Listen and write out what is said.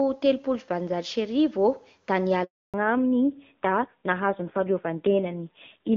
telopolo sy valonjato sy arivo ô da niala tagnaminy da nahazo ny fahaleovan-tenany. I